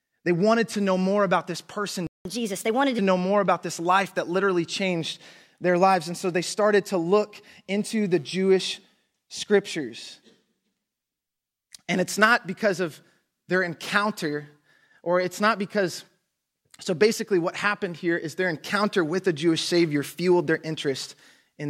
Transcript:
They wanted to know more about this person, Jesus. They wanted to know more about this life that literally changed their lives. And so they started to look into the Jewish scriptures. And it's not because of their encounter, or it's not because. So basically, what happened here is their encounter with the Jewish Savior fueled their interest in